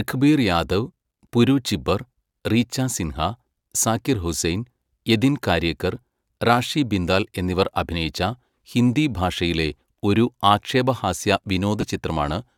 രഘുബീർ യാദവ്, പുരു ചിബ്ബർ, റീച്ച സിൻഹ, സാക്കിർ ഹുസൈൻ, യതിൻ കാര്യേക്കർ, റാഷി ബിന്ദാൽ എന്നിവർ അഭിനയിച്ച ഹിന്ദി ഭാഷയിലെ ഒരു ആക്ഷേപഹാസ്യ വിനോദ ചിത്രമാണ്